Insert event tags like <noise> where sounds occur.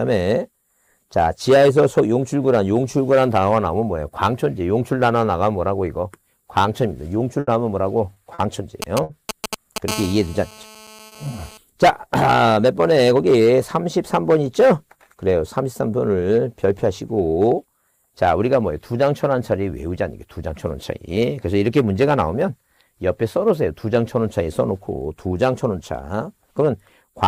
다음에 자, 지하에서 소, 용출구란, 용출구란 단어가 나오면 뭐예요? 광천지. 용출 단어 나가면 뭐라고 이거? 광천입니다. 용출 나면 뭐라고? 광천지예요. 그렇게 이해되지 않죠. 자, 아, <clears throat> 몇 번에 거기 33번 있죠? 그래요. 33번을 별표하시고 자, 우리가 뭐예요? 두장 천원짜리 외우자는 게두장 천원짜리. 그래서 이렇게 문제가 나오면 옆에 써놓으세요. 두장 천원짜리 써놓고 두장 천원짜. 그러면